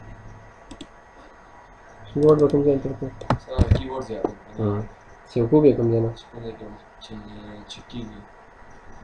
keyboard बकम से enter कोई keyboard से हां सेव को भी बकम जाना चाहिए चिट्ठी भी